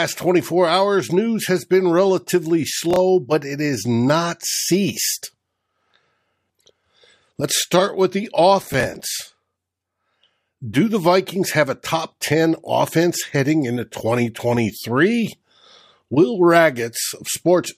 last 24 hours, news has been relatively slow, but it is not ceased. Let's start with the offense. Do the Vikings have a top 10 offense heading into 2023? Will Ragatz of Sports